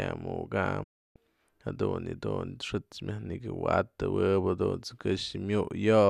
mkaya'am muka'any jadun yë dun, xë'ët's myaj nëkyawa'atëwëp, jadut's këxë myu'uyoyëp